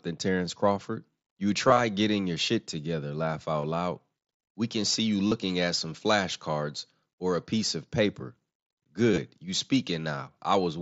Terence Crawford? You try getting your shit together, laugh out loud. We can see you looking at some flashcards or a piece of paper. Good, you speaking now. I was